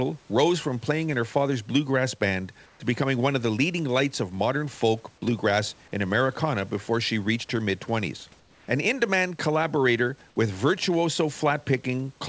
Tuttle rose from playing in her father's bluegrass band to becoming one of the leading lights of modern folk, bluegrass, and Americana before she reached her mid 20s. An in demand collaborator with virtuoso flat picking,